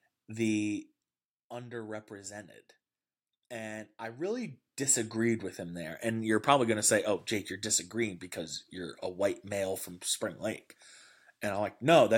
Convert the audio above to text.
the underrepresented. And I really disagreed with him there. And you're probably going to say, "Oh, Jake, you're disagreeing because you're a white male from Spring Lake." And I'm like, no,